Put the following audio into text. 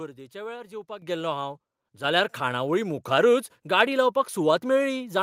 गर्देच्या वेळार जेवपाक गेल्लों हांव, जाल्यार खाणावळी मुखारच गाडी लावपाक सुवात मेळळी जाणा